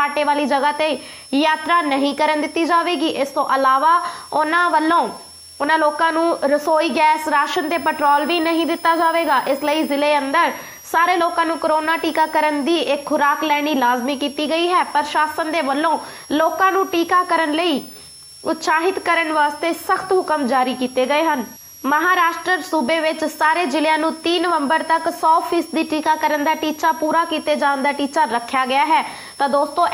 ਸਪਾਟੇ ਵਾਲੀ ਜਗ੍ਹਾ जगह पर यात्रा नहीं कर दिखती जाएगी इस तो अलावा उन्होंने वालों उन्होंने रसोई गैस राशन तो पेट्रोल भी नहीं दिता जाएगा इसलिए जिले अंदर सारे लोगों को करोना टीकाकरण की एक खुराक लैनी लाजमी की गई है प्रशासन के वलों लोगों टीकाकरण उत्साहित करने वास्ते सख्त हुक्म जारी किए गए हैं ਮਹਾਰਾਸ਼ਟਰ ਸੂਬੇ ਵਿੱਚ ਸਾਰੇ ਜ਼ਿਲ੍ਹਿਆਂ ਨੂੰ 3 ਨਵੰਬਰ ਤੱਕ 100% ਦੀ ਟੀਕਾਕਰਨ ਦਾ ਟੀਚਾ ਪੂਰਾ ਕੀਤੇ ਜਾਣ ਦਾ ਟੀਚਾ ਰੱਖਿਆ ਗਿਆ ਹੈ ਤਾਂ ਦੋਸਤੋ